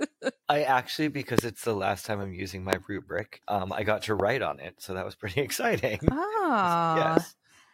I actually, because it's the last time I'm using my rubric, um, I got to write on it. So that was pretty exciting. Oh, yes.